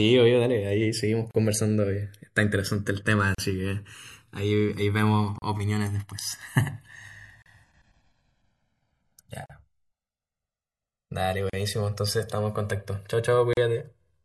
obvio, dale, ahí seguimos conversando. oye. Está interesante el tema, así que ahí, ahí vemos opiniones después. Ya, dale, buenísimo, entonces estamos en contacto. Chao, chao, cuídate.